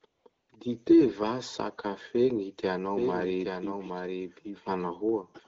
Dite va sa kafe gny tianao mare bibiky? Fa nahoa?